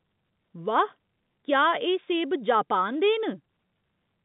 वाह् ! क्या एह् सेब जापान दे न?